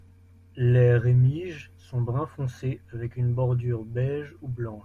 Les rémiges sont brun foncé avec une bordure beige ou blanche.